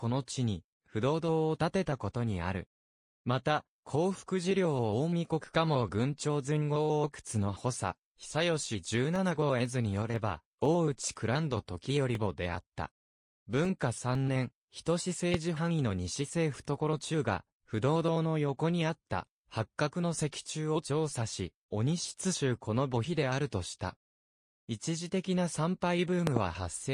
この地に、不動堂を建てたことにある。また、幸福事業を大見国加生郡長前後大靴の補佐、久吉17号絵図によれば、大内クランド時よりぼであった。文化3年、人市政治範囲の西政府所中が、不動堂の横にあった、八角の石柱を調査し、鬼室州この墓碑であるとした。一時的な参拝ブームは発生